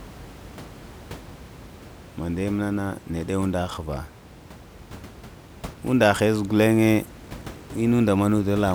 mandaya munana neɗe onda ghva ənda haisa ghulanzhe inunda manuta